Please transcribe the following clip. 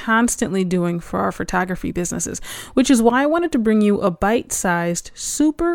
constantly doing for our photography businesses, which is why I wanted to bring you a bite sized, super